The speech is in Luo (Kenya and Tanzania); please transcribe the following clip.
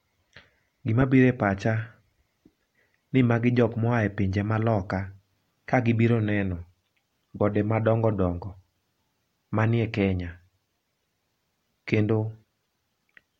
Gima biro e pach ani magi jokm aoa e pinje maloka ka gibiro neno gode ma dongo dongo manie Kenya, kendo